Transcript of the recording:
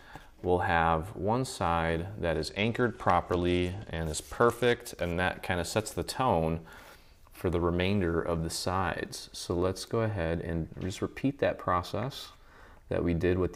we'll have one side that is anchored properly and is perfect, and that kind of sets the tone for the remainder of the sides. So let's go ahead and just repeat that process that we did with